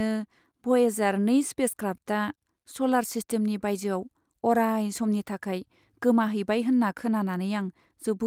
Voyager नै स्पेसक्राफ्टआ स'लार सिस्टेमनि बायजोआव अराय समनि थाखाय गोमाहैबाय होन्ना खोनानानै आं जोबोद